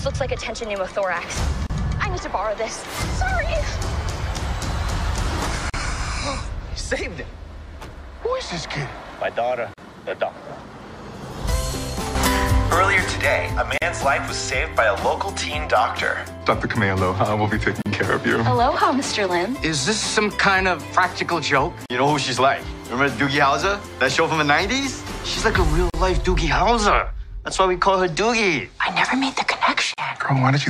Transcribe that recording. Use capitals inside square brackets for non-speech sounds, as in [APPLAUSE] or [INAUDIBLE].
looks like a tension pneumothorax. I need to borrow this. Sorry. [GASPS] you saved him. Who is this kid? My daughter, the doctor. Earlier today, a man's life was saved by a local teen doctor. Dr. Kamealoha will be taking care of you. Aloha, Mr. Lin. Is this some kind of practical joke? You know who she's like? Remember Doogie Howser? That show from the 90s? She's like a real life Doogie Howser. That's why we call her Doogie. I never made the connection. Girl, why did you